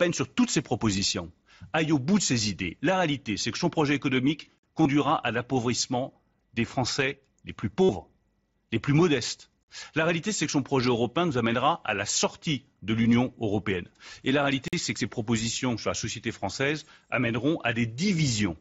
Pen, sur toutes ses propositions, aille au bout de ses idées. La réalité, c'est que son projet économique conduira à l'appauvrissement des Français les plus pauvres, les plus modestes. La réalité, c'est que son projet européen nous amènera à la sortie de l'Union européenne. Et la réalité, c'est que ses propositions sur la société française amèneront à des divisions